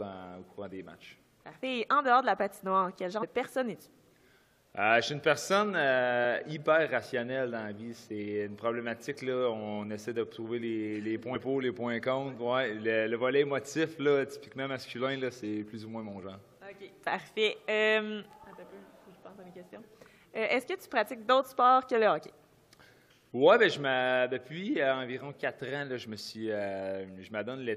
au courant des matchs. Parfait. Et en dehors de la patinoire, quel genre personne es-tu? Euh, je suis une personne euh, hyper rationnelle dans la vie. C'est une problématique, là. On essaie de trouver les, points pour, les points contre. Ouais, le, volet émotif, là, typiquement masculin, là, c'est plus ou moins mon genre. OK, parfait. Euh, je pense à mes questions. Est-ce que tu pratiques d'autres sports que le hockey? Oui, ben, je depuis environ quatre ans, je me suis, je m'adonne